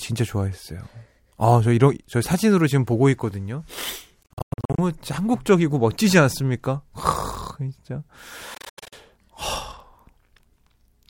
진짜 좋아했어요. 아, 저 이런 저 사진으로 지금 보고 있거든요. 아, 너무 한국적이고 멋지지 않습니까? 하, 진짜. 하.